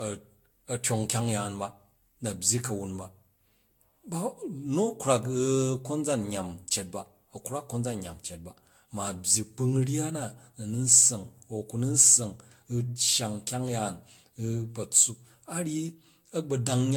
a tyong kyang yaan ba, na byyi kawan ba, nu a krwak konzan nyam cat ba, a krwak konzan yem cet ba ma a byyi gbung ryya na nanu nssang ku nu nssang u cyang kyang yaan u kpa tsuup, a ryyi agbalang